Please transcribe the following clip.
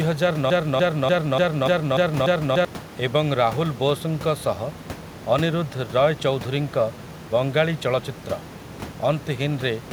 ଦୁଇହଜାରନଅ ଏବଂ ରାହୁଲ୍ ବୋଷ୍‌ଙ୍କ ସହ ଅନିରୁଦ୍ଧ୍ ରୟ୍ ଚୌଧୁରୀଙ୍କ ବଙ୍ଗାଳୀ ଚଳଚ୍ଚିତ୍ର 'ଅନ୍ତହିନ୍'ରେ